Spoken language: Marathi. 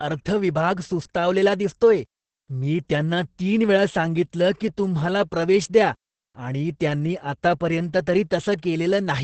अर्थ विभाग सुस्तावलेला दिसतोय. मी त्यांना तीन वेळा सांगितलं की तुम्हाला प्रवेश द्या आणि त्यांनी आतापर्यंत तरी तसं केलेलं